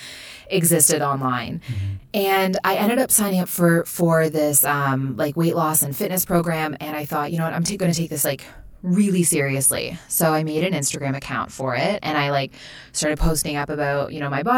existed online. Mm-hmm. And I ended up signing up for for this um, like weight loss and fitness program. And I thought, you know what, I'm t- going to take this like really seriously. So I made an Instagram account for it and I like started posting up about, you know, my body